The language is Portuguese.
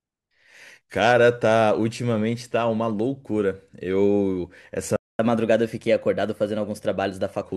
Cara, tá, ultimamente tá uma loucura. Eu, essa madrugada eu fiquei acordado fazendo alguns trabalhos da